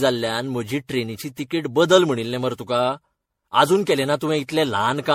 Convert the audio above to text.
जाल्ल्यान म्हजी ट्रेनीची तिकेट बदल म्हणिल्लें मरे तुका. आजून केलें ना तुवें इतलें ल्हान